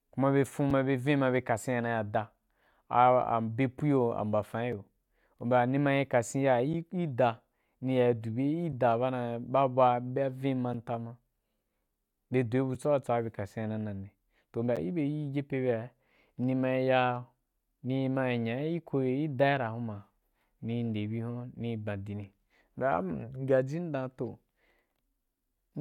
Kuma be fun ma be vinni ma be kasen na ya da a mbepu iyo a mbafan iyo mbya mma kasenya kih da niya dube gi da ba baa ba vinni ma bu dube butso tsatsa ba be kasen ya na na nne toh u mbya yii gepe aga nima yaa nima ya nya gi koye gi dai ra hunma ni nde bi hun ni ban dini mbya am m gaji m dan toh m